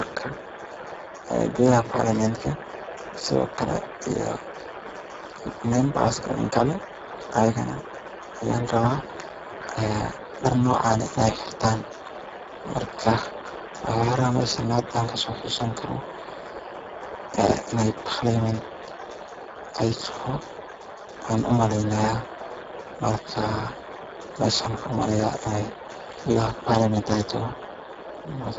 astaan sumcad